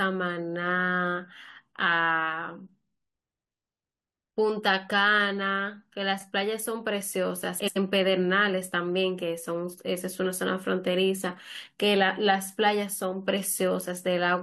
Samaná, a Punta Cana, que las playas son preciosas, en Pedernales también, que son, esa es una zona fronteriza, que la- las playas son preciosas, del